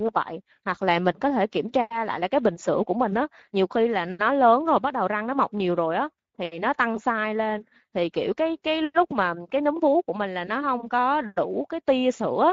như vậy hoặc là mình có thể kiểm tra lại là cái bình sữa của mình á nhiều khi là nó lớn rồi bắt đầu răng nó mọc nhiều rồi á thì nó tăng size lên thì kiểu cái cái lúc mà cái núm vú của mình là nó không có đủ cái tia sữa